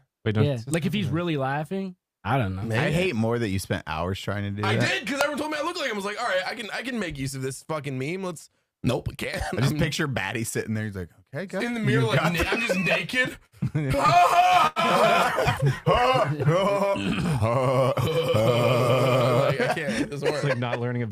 Wait, yeah. Like if he's really laughing, I don't know. I hate more that you spent hours trying to do I that. did because everyone told me I look like him. I was like, all right, I can I can make use of this fucking meme. Let's Nope, I can't. I just picture Baddie sitting there. He's like, okay, go. In the mirror, like, na- I'm just naked make this work. It's like not learning a